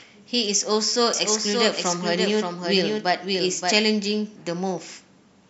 he is also excluded from her new will but is challenging the move